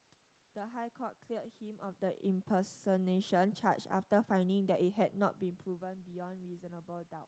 the High Court cleared him of the impersonation charge after finding that it had not been proven beyond reasonable doubt